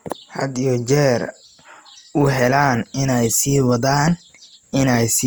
had iyo jeer u heellan inay sii wadaan inay sii